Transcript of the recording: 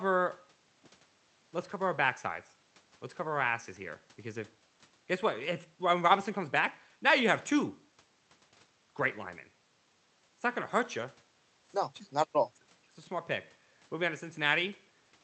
cover let's cover our backsides. Let's cover our asses here. Because if guess what? If when Robinson comes back, now you have two great linemen. It's not gonna hurt you. No, not at all. It's a smart pick. Moving on to Cincinnati.